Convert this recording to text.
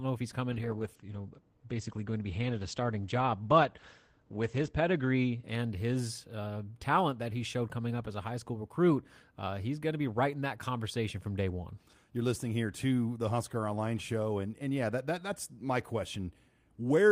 know if he's coming here with you know basically going to be handed a starting job, but with his pedigree and his uh, talent that he showed coming up as a high school recruit, uh, he's going to be right in that conversation from day one. You're listening here to the Husker Online Show, and and yeah, that, that that's my question where